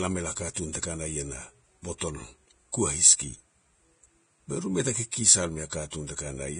la mel a katun te ka na ien, a botol kua hiski, be ru mei ta kikisal mea katun te ka na